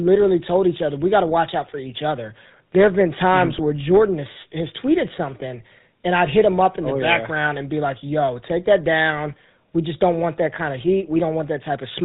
literally told each other we got to watch out for each other there have been mm-hmm. times mm where jordan has, has, tweeted something and i'd hit him up in the oh, background yeah. and be like yo take that down we just don't want that kind of heat we don't want that type of